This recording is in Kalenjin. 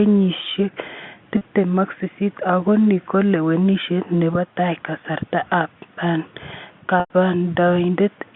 kenyisiek 38 ako ni ko lewenisiet nebo tai kasarta ab kandoindet